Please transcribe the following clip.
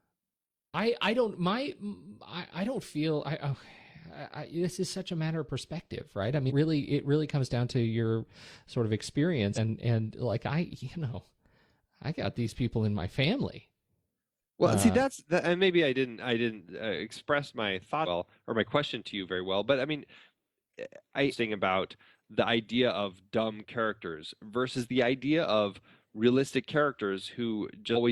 I I don't my I, I don't feel oh, I, I, this is such a matter of perspective, right? I mean, really it really comes down to your sort of experience and and like I you know, I got these people in my family, well, uh, see, that's that, and maybe I didn't I didn't uh, express my thought well or my question to you very well, but I mean, eh, I, interesting about the idea of dumb characters versus the idea of realistic characters who just always